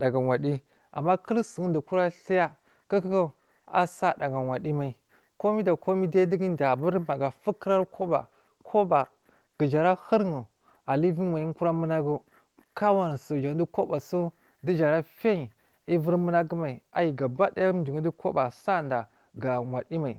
ga wadiyyi amma kul sundowo kura tayya kuku asaridda ga waddiyyi mai komai da komai dadugu udiyya aburi maga a fulhuriri akura kobai koba gaja ara hurin alu uviyi wayi kura munagu kowanisu jan jara fegyin uviri munagu mai gabadiya dowo do lo kobo a sanda ga waddiyi mai